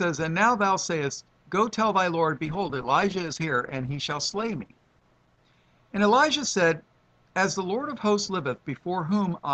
says, And now thou sayest, Go tell thy Lord, behold, Elijah is here, and he shall slay me. And Elijah said, As the Lord of hosts liveth, before whom I